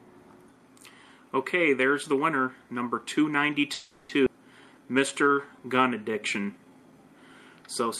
Okay, there's the winner, number 292, Mr. Gun Addiction. So